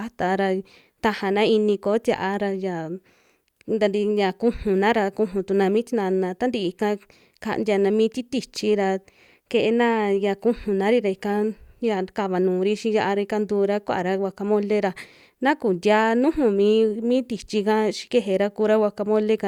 sataa ra tajana ini kóo tia'a ra ya tantii ya kujuna ra, kuju tuna mii tinana tantii'ka kantiana mii ti tichi ra ke'ena ya kujunari ra ika, ya kava nuuri xii yia'a ra, ika tura kuara guacamole ra na kun tiaa nuju mi, mi tichika xikejera kora guacamole'ka